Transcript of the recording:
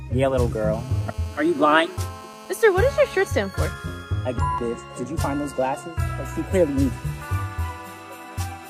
Yeah, little girl. Are you blind? Mister, what does your shirt stand for? I get this. Did you find those glasses? I see clearly.